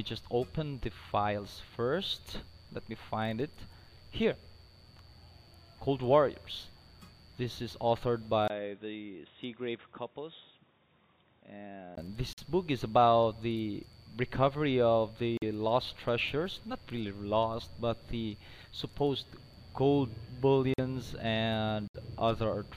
just open the files first. Let me find it. Here. Gold Warriors. This is authored by the Seagrave Couples. And this book is about the recovery of the lost treasures. Not really lost, but the supposed gold bullions and other